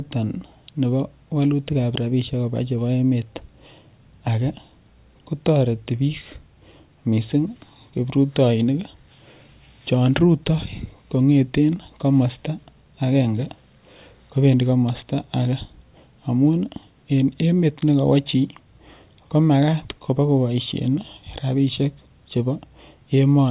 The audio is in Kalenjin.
nebo walutikab robishek koba chebo emet age kotoreti biik mising' kiprutoinik chon rutoi kong'eten komosta agenge kobendi komosta ake amun en emet nekawo chi komakat kobikoboishen rabishek chebo emo